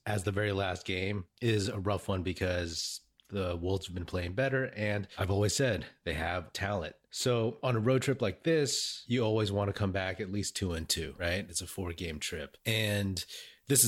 as the very last game is a rough one because the Wolves have been playing better. And I've always said they have talent. So on a road trip like this, you always want to come back at least two and two, right? It's a four game trip. And this is